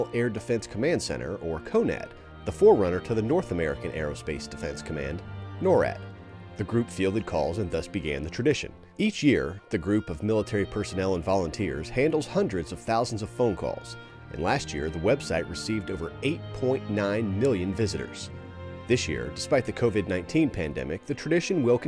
Air Defense Command Center, or CONAD, the forerunner to the North American Aerospace Defense Command, NORAD. The group fielded calls and thus began the tradition. Each year, the group of military personnel and volunteers handles hundreds of thousands of phone calls, and last year the website received over 8.9 million visitors. This year, despite the COVID-19 pandemic, the tradition will